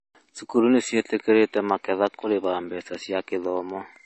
Thukuru nĩ ciĩtĩkĩrĩte magetha kũrĩha mbeca cia gĩthomo